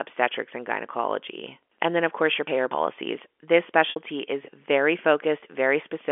obstetrics and gynecology gynecology. And then, of course, your payer policies. This specialty is very focused, very specific,